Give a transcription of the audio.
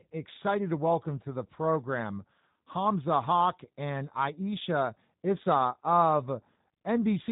excited to welcome to the program Hamza Haq and Aisha Issa of NBC's